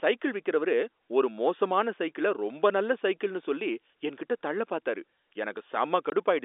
Cycle விக்கறவரு ஒரு மோசமான சைக்கிள ரொம்ப நல்ல சைக்கிள்னு சொல்லி என்கிட்ட தள்ள பார்த்தாரு, எனக்கு செம கடுப்பாயிடுச்சு.